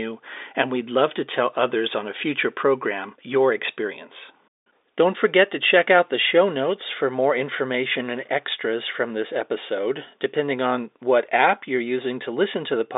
you, and we'd love to tell others on a future program your experience. Don't forget to check out the show notes for more information and extras from this episode. Depending on what app you're using to listen to the